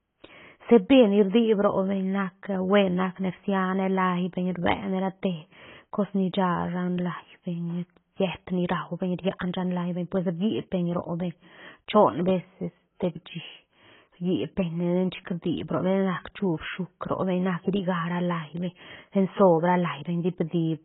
Cepí ni rdiib robeñ nac buen nac ne rsia lai beñ rbe ne rate cos ni scha shan lai beñ yët ni rau beñ rian shan lai beñ pues rdiib beñ robeñ choon bes este bishí rdi beñ den chic rdiibeñ ten nac chu bshuk ro beñ nac ri ga ra lai beñ ten soob ra lai beñ dip- dip